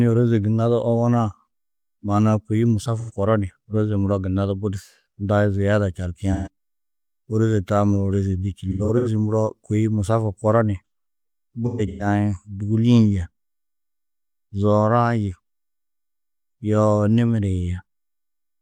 ôroze gunna du owonu-ã maana-ã kôi musafa koro ni ôrozi muro gunna du buus ndai ziyeda čarkiã, ôroze taa muro ôrozi ndî čini. Ôrozi muro kôi musafa koro ni budi čaĩ dûguli-ĩ yê zoor-ã yê yoo nimiri-ĩ yê